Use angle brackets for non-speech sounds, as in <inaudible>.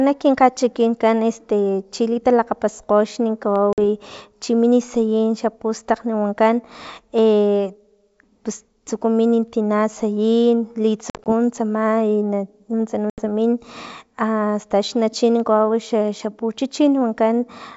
nak kin kachikinkan este chi talilakgaspaskgo kawami chimin sayin xa pustakg wankan <hesitation> pus tsuku min tina sayin litsuku tsama <hesitation> nutsa nuntsa min aasta nachin kawaw xa xa puchichin wankan